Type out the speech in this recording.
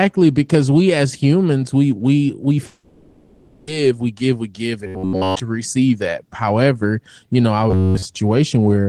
because we as humans, we we we give, we give, we give, and we want to receive that. However, you know, I was in a situation where